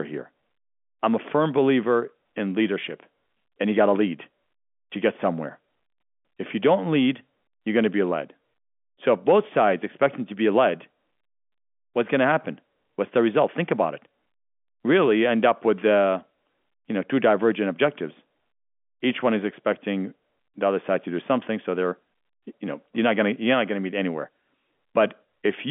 here. I'm a firm believer in leadership, and you got to lead to get somewhere. If you don't lead, you're going to be led. So if both sides expecting to be led, what's going to happen? What's the result? Think about it. Really end up with uh, you know two divergent objectives each one is expecting the other side to do something. So they're, you know, you're not gonna you're not gonna meet anywhere. But if